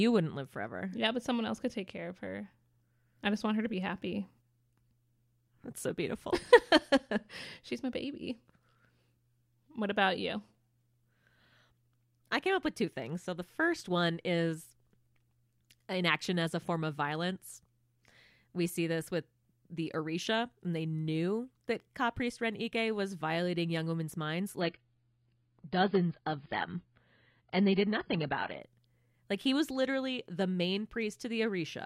you wouldn't live forever. Yeah, but someone else could take care of her. I just want her to be happy. That's so beautiful. She's my baby. What about you? I came up with two things. So the first one is inaction as a form of violence. We see this with the Orisha, and they knew that Ka priest Ren Ike was violating young women's minds, like dozens of them, and they did nothing about it. Like he was literally the main priest to the Orisha.